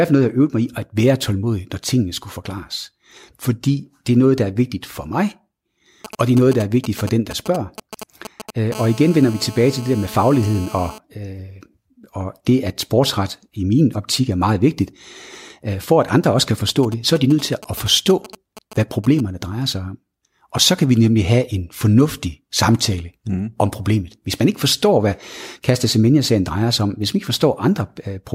hvert fald noget, jeg har øvet mig i, at være tålmodig, når tingene skulle forklares. Fordi det er noget, der er vigtigt for mig, og det er noget, der er vigtigt for den, der spørger. Og igen vender vi tilbage til det der med fagligheden og og det, at sportsret i min optik er meget vigtigt, øh, for at andre også kan forstå det, så er de nødt til at forstå, hvad problemerne drejer sig om. Og så kan vi nemlig have en fornuftig samtale mm. om problemet. Hvis man ikke forstår, hvad Kasta Semenya-sagen drejer sig om, hvis man ikke forstår andre øh,